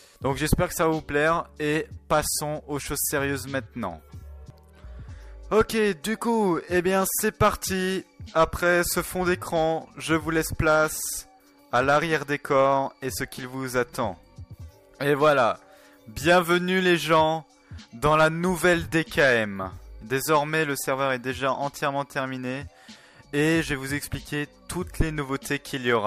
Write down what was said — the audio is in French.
Donc j'espère que ça va vous plaire, et passons aux choses sérieuses maintenant. Ok, du coup, eh bien c'est parti Après ce fond d'écran, je vous laisse place à l'arrière-décor et ce qu'il vous attend. Et voilà, Bienvenue les gens dans la nouvelle DKM. Désormais le serveur est déjà entièrement terminé et je vais vous expliquer toutes les nouveautés qu'il y